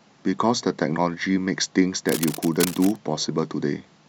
because the technology makes things that you couldn't do possible today